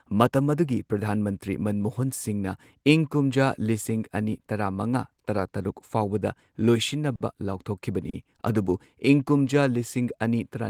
ꯃꯇꯝ ꯑꯗꯨꯒꯤ ꯄ꯭ꯔꯙꯥꯟ ꯃꯟꯇ꯭ꯔꯤ ꯃꯟꯃꯣꯍꯟ ꯁꯤꯡꯍꯅ ꯏꯪ ꯀꯨꯝꯖꯥ ꯂꯤꯁꯤꯡ ꯑꯅꯤ ꯇꯔꯥꯃꯉꯥ ꯇꯔꯥꯇꯔꯨꯛ ꯐꯥꯎꯕꯗ ꯂꯣꯏꯁꯤꯟꯅꯕ ꯂꯥꯎꯊꯣꯛꯈꯤꯕꯅꯤ꯫ ꯑꯗꯨꯕꯨ ꯏꯪ ꯀꯨꯝꯖꯥ ꯂꯤꯁꯤꯡ ꯑꯅꯤ